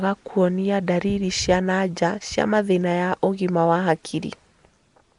kuonia ndariri cia nanja cia mathĩna ya ũgima wa hakiri,